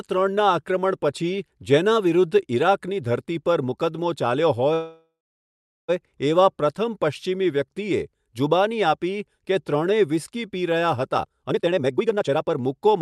ત્રણના આક્રમણ પછી જેના વિરુદ્ધ ઇરાકની ધરતી પર મુકદ્દમો ચાલ્યો હોય એવા પ્રથમ પશ્ચિમી વ્યક્તિએ, જુબાની આપી કે ત્રણેય વ્હિસ્કી પી રહ્યા હતા અને તેણે મેકગુઇગનના ચહેરા પર મુક્કો